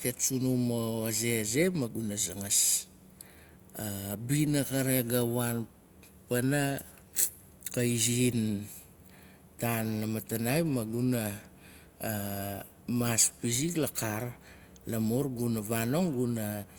sunumo aze, aze ma guna zangas. A na xare ga waan pana, ka izi itan namatanai, maguna maas pizik la kaar. Lamur guna vanong, guna